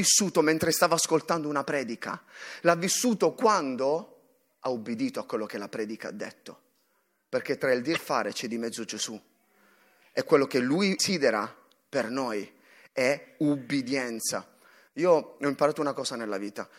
vissuto mentre stava ascoltando una predica, l'ha vissuto quando ha ubbidito a quello che la predica ha detto, perché tra il dire fare c'è di mezzo Gesù è quello che Lui desidera per noi, è ubbidienza. Io ho imparato una cosa nella vita,